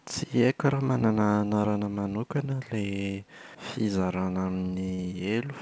Tsy haiko raha manana anarana manokana ilay fizarana amin’ny elo